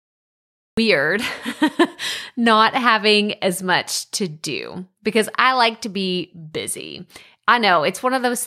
weird not having as much to do because I like to be busy. I know it's one of those